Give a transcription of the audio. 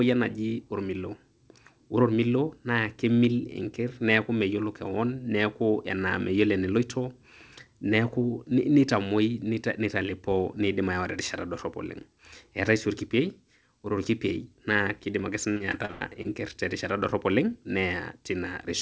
emoyian naji olmilo. Ore olmilo naa kimil enker neeku meyiolo kewon neeku enaa meyiolo eneloito neitamoi neitalepoo neidim aawa terishata dorop oleng'. Eetai sii olkipei, ore olkipei naa keidim ake sininye ataara enker terishata dorop oleng', neya teinarishat.